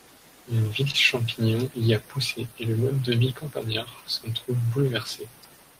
Une ville-champignon y a poussé et le mode de vie campagnard s'en trouve bouleversé.